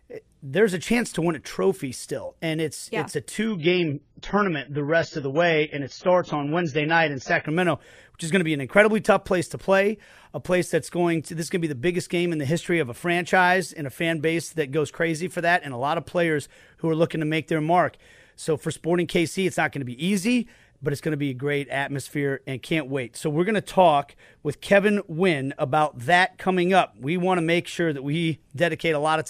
there's a chance to win a trophy still and it's yeah. it's a two game tournament the rest of the way and it starts on Wednesday night in Sacramento which is going to be an incredibly tough place to play a place that's going to this is going to be the biggest game in the history of a franchise and a fan base that goes crazy for that and a lot of players who are looking to make their mark so for Sporting KC it's not going to be easy but it's going to be a great atmosphere and can't wait. So we're going to talk with Kevin Nguyen about that coming up. We want to make sure that we dedicate a lot of